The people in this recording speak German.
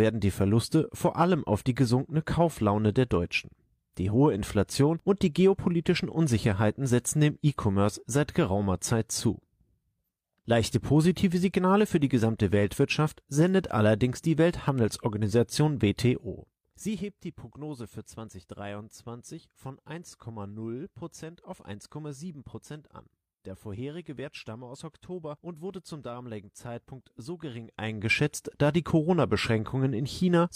werden die Verluste vor allem auf die gesunkene Kauflaune der Deutschen. Die hohe Inflation und die geopolitischen Unsicherheiten setzen dem E-Commerce seit geraumer Zeit zu. Leichte positive Signale für die gesamte Weltwirtschaft sendet allerdings die Welthandelsorganisation WTO. Sie hebt die Prognose für 2023 von 1,0% auf 1,7% an. Der vorherige Wert stamme aus Oktober und wurde zum damaligen Zeitpunkt so gering eingeschätzt, da die Corona-Beschränkungen in China